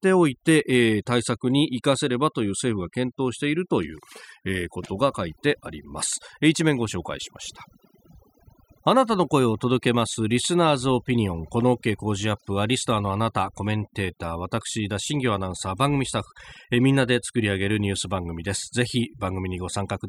ておいて、え対策に生かせればという政府が検討しているという、えことが書いてあります、え一面ご紹介しましたあなたの声を届けます。リスナーズオピニオン。この OK 工事アップは、リスナーのあなた、コメンテーター、私、田新業アナウンサー、番組スタッフ、えみんなで作り上げるニュース番組です。ぜひ、番組にご参加く